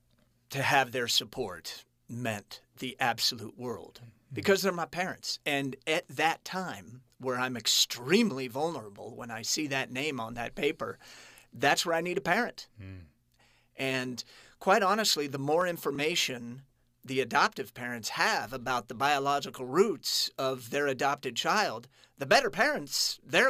to have their support meant the absolute world mm-hmm. because they're my parents. And at that time, where I'm extremely vulnerable when I see that name on that paper, that's where I need a parent. Mm. And quite honestly, the more information the adoptive parents have about the biological roots of their adopted child, the better parents they're